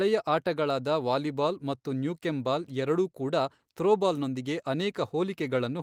ಹಳೆಯ ಆಟಗಳಾದ ವಾಲಿಬಾಲ್ ಮತ್ತು ನ್ಯೂಕೆಮ್ ಬಾಲ್ ಎರಡೂ ಕೂಡ ಥ್ರೋಬಾಲ್ನೊಂದಿಗೆ ಅನೇಕ ಹೋಲಿಕೆಗಳನ್ನು